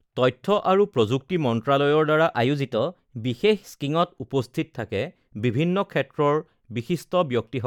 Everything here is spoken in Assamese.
তথ্য আৰু প্ৰযুক্তি মন্ত্ৰালয়ৰ দ্বাৰা আয়োজিত বিশেষ স্ক্ৰীঙত উপস্থিত থাকে বিভিন্ন ক্ষেত্ৰৰ বিশিষ্ট ব্যক্তিসকল